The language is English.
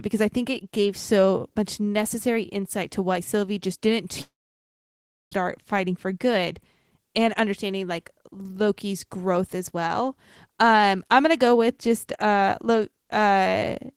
because I think it gave so much necessary insight to why Sylvie just didn't team start fighting for good, and understanding like Loki's growth as well. Um, I'm gonna go with just uh Lo uh